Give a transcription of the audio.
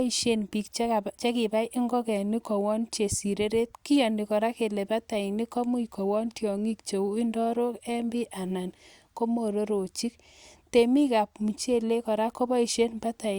koboishen biik chekibai ngokenik koyon chepsoreret kiyoni kora kele batainik komuch koyon chiongik cheu ndarok eng bii anan ko mororochik temik ab MicheleK kora koboishen batainik